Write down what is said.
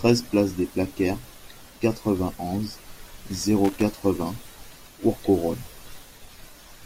treize place des Plaquères, quatre-vingt-onze, zéro quatre-vingts, Courcouronnes